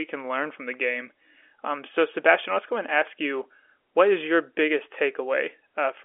can learn from the game. Um, so, Sebastian, I was going to ask you what is your biggest takeaway uh, from